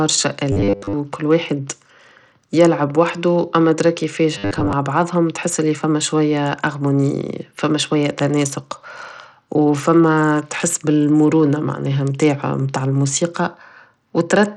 الات و كل واحد يلعب وحدو اما طرا كيفاش هكا مع بعضهم تحس انو فما شوية harmonie فما شوية تناسق و فما تحس بالمرونة معناها متاعهم متاع الموسيقى و تركحك